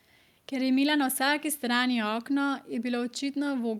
Ker je imela na vsaki strani okno, je bila očitno